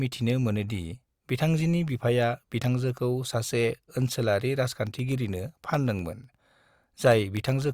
मिथिनो मोनो दि बिथांजोनि बिफाया बिथांजोखौ सासे ओनसोलारि राजखान्थिगिरिनो फानदोंमोन, जाय बिथांजोखौ